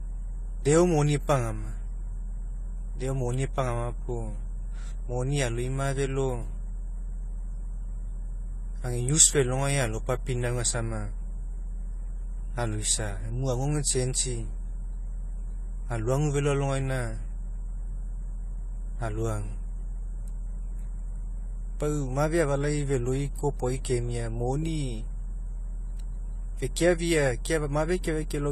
Deo moni epagama, deo moni epagama puo moni aloima felo age use felogai alopapinauga sama aloisa emu aguagu e'changei aloagu feloalogaina alogai. Pau mafe afalai feloi kopoi kemia moni fekeafia, mafe keafia kelao